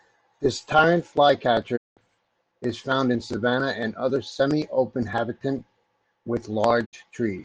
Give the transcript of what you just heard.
This tyrant flycatcher is found in savannah and other semi-open habitat with large trees.